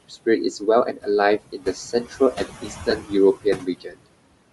spirit is well and alive in the central and eastern european region